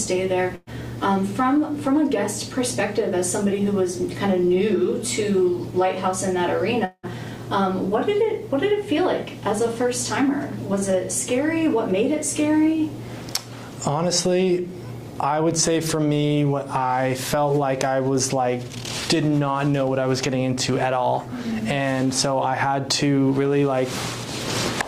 stay there. Um, from from a guest perspective, as somebody who was kind of new to Lighthouse in that arena, um, what did it what did it feel like as a first timer? Was it scary? What made it scary? Honestly, I would say for me, I felt like I was like did not know what I was getting into at all. And so I had to really like